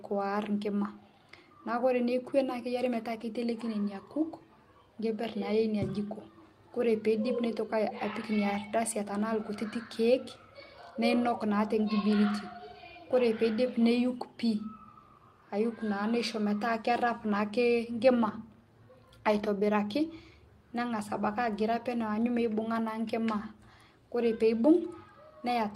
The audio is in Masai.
aikuaaar nkima. Naaku ore nekwe naa keyari metaa keiteleki nena nkuuk nkeper naa eina jiko. Kore peidip neitoki apik inia ardasi tanaa lkutik keek, neinuak naa te nkibiriti. Kore peidip neiyuk pii, aiyuk neisho metaa kerasp naake nkima aitobiraki, nengas abaki agira peneu, aanyu meibung'a naa nkima. Kore peibung' neyaa